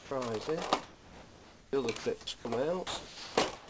prising, the other clips come out